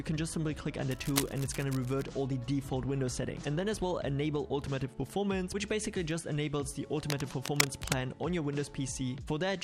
can just simply click under two and it's going to revert all the default Windows settings. And then as well, enable automatic performance, which basically just enables the automatic performance plan on your Windows PC. For that,